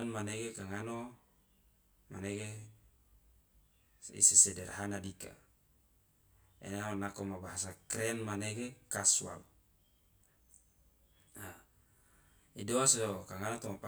manege kangano manege isesederhana dika ena nako ma bahasa kren manege casual a idoaso kangano toma